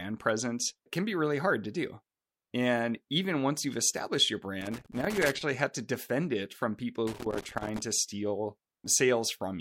brand presence can be really hard to do. And even once you've established your brand, now you actually have to defend it from people who are trying to steal sales from